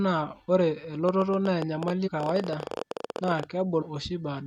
naa ore elototo naa enyamali kawaida, naa kebulu oshi baadaye.